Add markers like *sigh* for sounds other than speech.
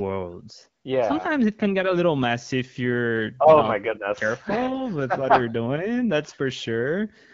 worlds. Yeah. Sometimes it can get a little messy if you're oh my goodness careful with what you're *laughs* doing. That's for sure.